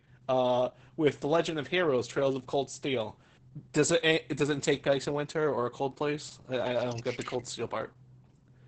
uh, with the Legend of Heroes: Trails of Cold Steel. Does it? Eh, it doesn't take place in winter or a cold place. I, I don't get the cold steel part.